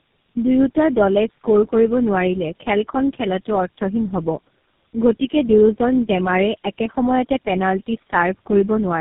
দুয়োটা দলে স্ক'ৰ কৰিব নোৱাৰিলে খেলখন খেলাটো অৰ্থহীন হ'ব, গতিকে, দুয়োজন জেমাৰে একে সময়তে পেনাল্টি চাৰ্ভ কৰিব